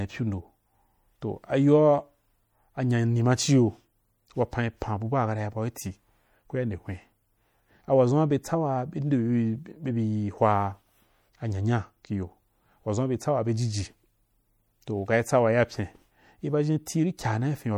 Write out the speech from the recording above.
pyu ndo, toh ayaa angayi ni ma chiya wapan apn baa kata iya bau iti kuya nde hwen, awazun a betsa waa be ndeuyi bebi hwaa anya nya kiyo, wazaun a bets awa jiji, toh kaitsa wayapyin iba zhenti rikyaa na ifen